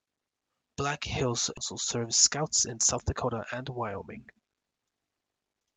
Black Hills Council serves Scouts in South Dakota and Wyoming.